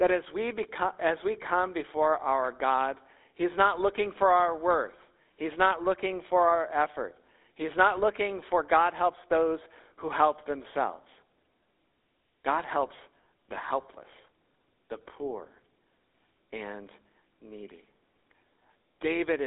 That as we, become, as we come before our God, He's not looking for our worth, He's not looking for our effort, He's not looking for God helps those who help themselves. God helps the helpless, the poor, and needy. David